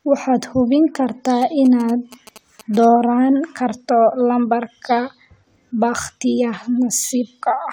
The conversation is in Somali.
waxaad hubin kartaa inaad dooran karto lambarada bakhtiyaanasiibka